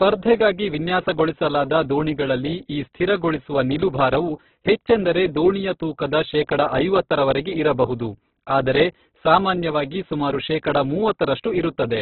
ಸ್ಪರ್ಧೆಗಾಗಿ ವಿನ್ಯಾಸಗೊಳಿಸಲಾದ ದೋಣಿಗಳಲ್ಲಿ ಈ ಸ್ಥಿರಗೊಳಿಸುವ ನಿಲುಭಾರವು, ಹೆಚ್ಚೆಂದರೆ ದೋಣಿಯ ತೂಕದ ಶೇಕಡ ಐವತ್ತರವರೆಗೆ ಇರಬಹುದು, ಆದರೆ ಸಾಮಾನ್ಯವಾಗಿ ಸುಮಾರು ಶೇಕಡ ಮೂವತ್ತರಷ್ಟು ಇರುತ್ತದೆ.